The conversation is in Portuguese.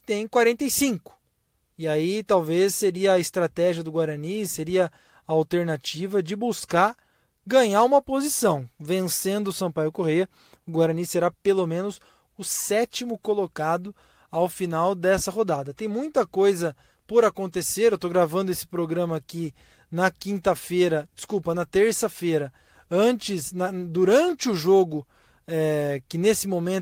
tem 45. E aí talvez seria a estratégia do Guarani, seria a alternativa de buscar ganhar uma posição. Vencendo o Sampaio Correia, o Guarani será pelo menos o sétimo colocado ao final dessa rodada. Tem muita coisa por acontecer. Eu estou gravando esse programa aqui na quinta-feira, desculpa, na terça-feira, antes, na, durante o jogo é, que nesse momento